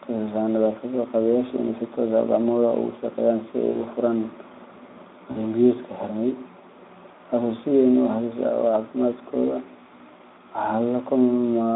khasbeysaa nadaafad-qabeyaasha in ay si toos ah gacmahooda ugu shaqeeyaan si ay u furaan marin-biyoodka xirmay, taas oo si weyn halis ugu ah caafimaadkooda. Waxay la kulmaan